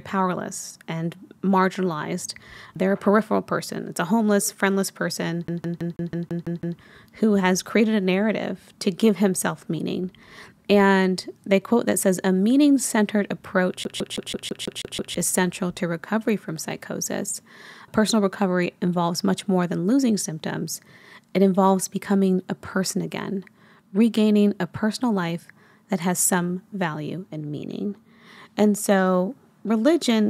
powerless and marginalized. They're a peripheral person. It's a homeless, friendless person who has created a narrative to give himself meaning. And they quote that says, A meaning centered approach is central to recovery from psychosis. Personal recovery involves much more than losing symptoms, it involves becoming a person again, regaining a personal life that has some value and meaning. And so, religion